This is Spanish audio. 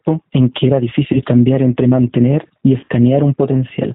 en que era difícil cambiar entre "mantener" y "escanear" un potencial.